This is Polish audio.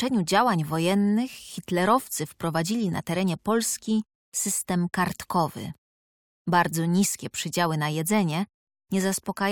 działań wojennych hitlerowcy wprowadzili na terenie Polski system kartkowy. Bardzo niskie przydziały na jedzenie nie zaspokajały